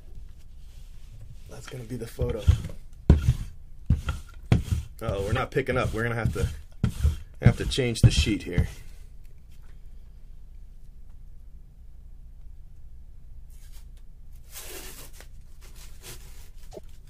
That's going to be the photo. Oh, we're not picking up. We're gonna have to have to change the sheet here.